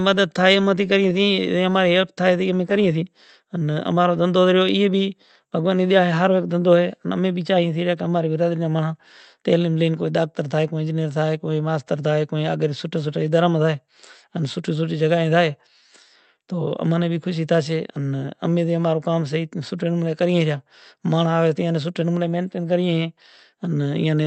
مٹ مائٹ سے زاں کوئی پریوار سے پنڑ ای بھی کوئی مدد کریا ہاروں، تیار نتھی تھاتو ایوو مانڑوں وچارو مجبور تھے کوئی وچارو آپ گھات کرے لے ان کوئی وچارو اتو زندگی تباہ تھے زائے تو گونڈو تھے زائے، چریو تھے زائے، ای سماج نو وہنہوار کرے سے پر سماج نے اندر ریتی رواج نے اندر ایوو حساب کتاب سے کہ کوئی امارو وجود نتھی کوئی امارو وات ہانبھڑیا ہاروں تیار نتھی، زے ناں کھنڑی امیں اگوانڑ کری راکھاں